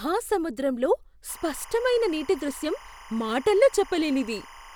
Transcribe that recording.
మహాసముద్రంలో స్పష్టమైన నీటి దృశ్యం మాటల్లో చెప్పలేనిది!